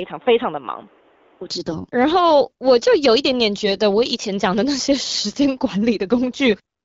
常非常的忙，我知道。然后我就有一点点觉得，我以前讲的那些 时间管理的工具